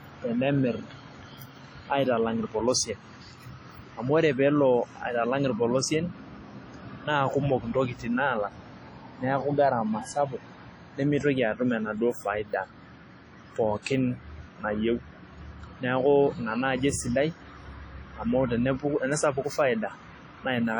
tenemir aitalang irpolosien. amu ore peelo aitalang ilpolosien .naakumok intokitin naalak neeku gharama sapuk nimitoki atum enaduoo faida pookin nayieu. neeku Ina naaji esidai amu tenesapuku faida Naina